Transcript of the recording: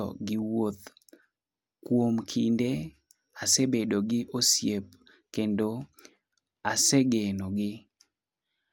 giwuoth. Kuom kinde asebedo gi osiep kendo asegeno gi.